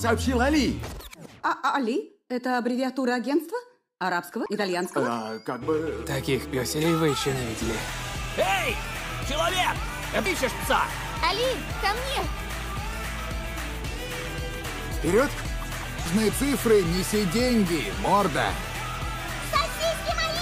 сообщил Али. а, а Али? Это аббревиатура агентства? Арабского? Итальянского? А, как бы... Таких пёселей вы еще не видели. Эй! Человек! Это ты ищешь пса? Али, ко мне! Вперед! Нужные цифры, неси деньги, морда! Сосиски